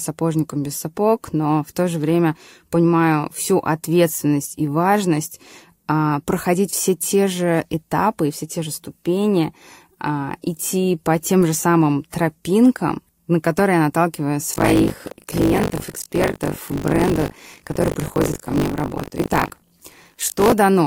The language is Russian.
сапожником без сапог, но в то же время понимаю всю ответственность и важность а, проходить все те же этапы и все те же ступени, а, идти по тем же самым тропинкам, на которые я наталкиваю своих клиентов, экспертов, бренда, которые приходят ко мне в работу. Итак, что дано,